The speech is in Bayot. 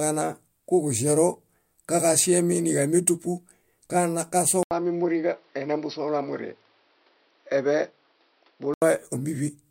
kuġuĵerõ kaġaŝemi níġametupu kana kasohulami móreġa enembusohula móree. Eḃe buloe ómbiḃi